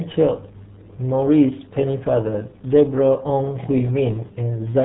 Lancelot Maurice Pennefather Deborah Ong Hui Min and